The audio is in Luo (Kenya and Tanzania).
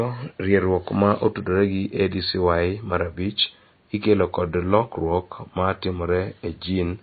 rieruok ma otudore gi ADCY5 ikelo kod lokruok (lokruok) ma timore e jin